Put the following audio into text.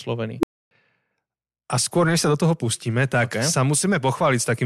oslovení. A skôr, než sa do toho pustíme, tak okay. sa musíme pochváliť s takým